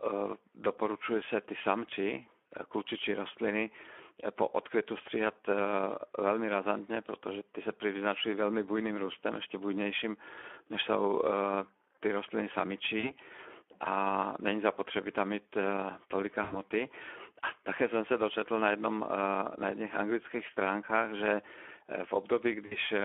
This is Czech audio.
doporučuje se ty samči, klučiči rostliny, Eh, po odkvetu stříhat eh, velmi razantně, protože ty se vyznačují velmi bujným růstem, ještě bujnějším, než jsou eh, ty rostliny samičí a není zapotřebí tam mít tolika hmoty. A také jsem se dočetl na, jednom, na jedných anglických stránkách, že v období, když